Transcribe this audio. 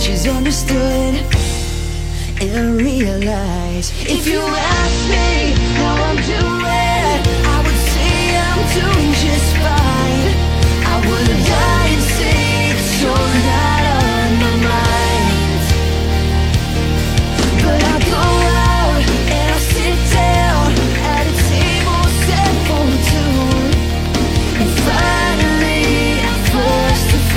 is understood and realize if you ask me do